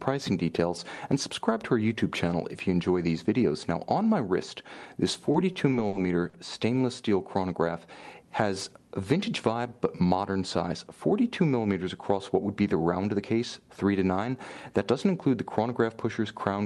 pricing details and subscribe to our YouTube channel if you enjoy these videos. Now on my wrist, this 42mm stainless steel chronograph has vintage vibe but modern size 42 millimeters across what would be the round of the case 3 to 9 that doesn't include the chronograph pushers crown